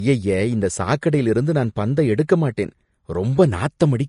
அய்யய்ய! இந்த சாக்கடைல இருந்து நான் பந்த எடுக்க மாட்டேன். ரொம்ப நாத்தம்